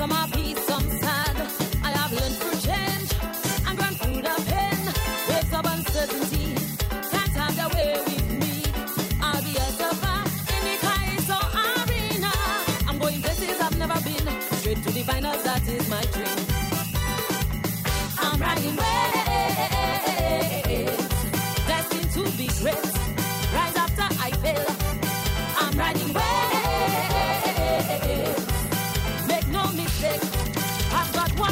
is my dream. I'm riding waves, destined to be great. Rise after I fail. I'm riding waves. Make no mistake, I've got what